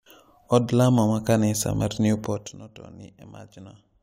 Od lamo ma kanisa mar Newport notony e majno